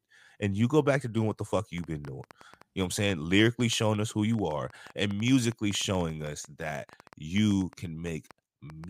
and you go back to doing what the fuck you've been doing. You know what I'm saying? Lyrically showing us who you are, and musically showing us that you can make